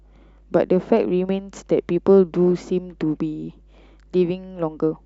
but the fact remains that people do seem to be living longer